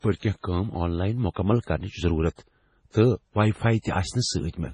پٲٹھۍ کیٚنہہ کٲم آن لائن مکمل کرنک ضرورت، تہٕ واٮیی فایی تہِ آسنہٕ سۭتۍ مےٚ